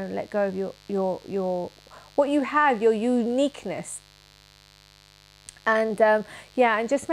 don't let go of your your your what you have your uniqueness and um, yeah, and just